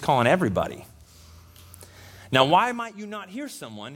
calling everybody. Now, why might you not hear someone